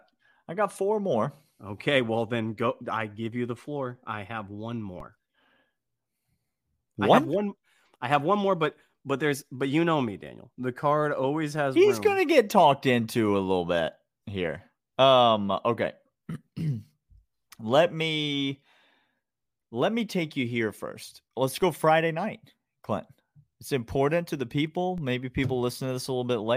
I got four more. Okay, well then go. I give you the floor. I have one more. One? I have one. I have one more, but but there's but you know me, Daniel. The card always has. He's room. gonna get talked into a little bit here. Um, okay. let me let me take you here first. Let's go Friday night, Clint. It's important to the people. Maybe people listen to this a little bit